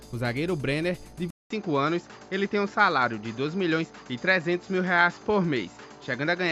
O zagueiro Brenner, de 25 anos, ele tem um salário de 2 milhões e 300 mil reais por mês, chegando a